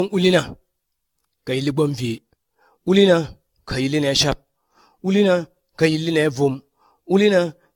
ulina ka yilli gbomve, ulina ka yilli ne shab. ulina ka yilli ne vum, ulina